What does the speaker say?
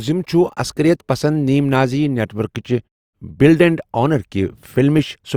مٗلزِم چُھ ، اصكرِیت پسند نیم نازی نیٹ وركٗك چہِ بٕلڈ اینٛڈ آنرٕ كہِ فلمِش